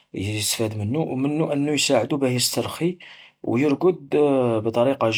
ي-يستفاد منو ومنو أنو يساعدو باه يسترخي ويرقد بطريقة